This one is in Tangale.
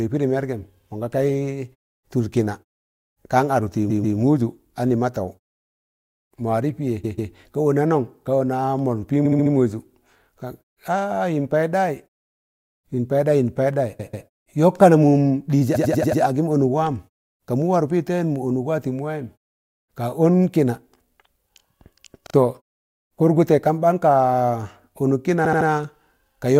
wẹg pịrị mẹrgẹm maga kaị tụl kịna kan arụ tị mụjụ anị ma taụ mọ warẹ piye ka ọna nọn ka ọna mọl pịmọ jụ ka aa!!! yịn paịɗayị yịnpaịdayị yọk ka nam mụm ɗịzị agịm ọnụk wam, ka mụ wụrụk pịrị tayịm mụ ọnụk wa tị mụ wayịm, kak ọn kịna tọ kurgụtẹ kan ɓaan ka ọnụk kịna ka yọk